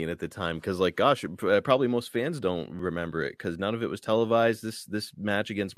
at the time because like gosh, uh, probably most fans don't remember it because none of it was televised. This this match against